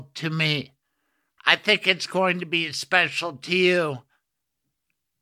to me. I think it's going to be special to you.